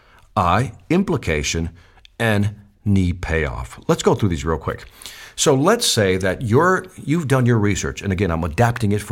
I, implication, and need payoff. Let's go through these real quick. So let's say that you're, you've done your research, and again, I'm adapting it for